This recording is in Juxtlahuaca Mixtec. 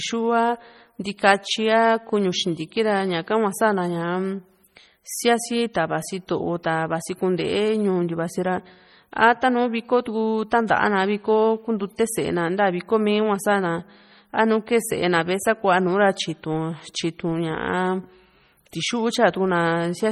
tixu a ntikatyi a kuñu xintiki ra ra ñaka hua sa´na síasi ta vasi tó´o ta vasi kúnte ñuu ntiu vasi ra a taanu viko tuku tantáa na a viko kuntute sée na a nta viko mi hua sa´na a´nu kee sée na ve´e sakua nuu ra tyitún ña´a tixu tyatukuna